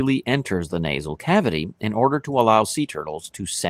enters the nasal cavity in order to allow sea turtles to